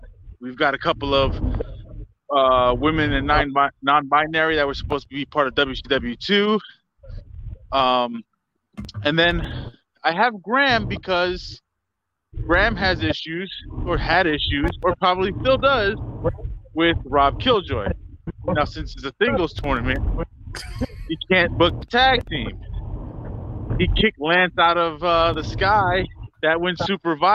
We've got a couple of uh, women and non binary that were supposed to be part of WCW2. Um, and then I have Graham because Graham has issues, or had issues, or probably still does, with Rob Killjoy. Now, since it's a singles tournament, he can't book the tag team. He kicked Lance out of uh, the sky. That went super